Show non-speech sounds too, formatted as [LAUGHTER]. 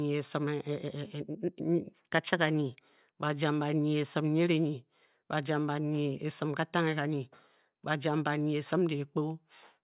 esim [HESITATION] kachadganyi. bajam banyi esim nyirinyi. bajam banyi esim katangheganyi. bajam banyi esim dehkpo.